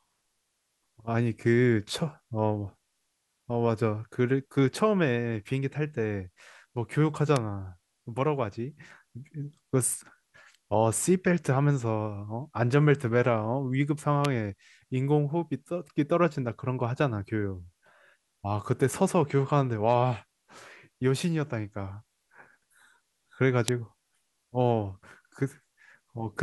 아니, 그, 처, 어, 어, 맞아. 그, 그 처음에 비행기 탈 때 뭐 교육하잖아. 뭐라고 하지? 그, 스- 어, 씨벨트 하면서, 어? 안전벨트 매라, 어? 위급 상황에 인공호흡이 떠, 끼 떨어진다. 그런 거 하잖아, 교육. 아, 그때 서서 교육하는데, 와, 여신이었다니까. 그래가지고, 어, 그, 어,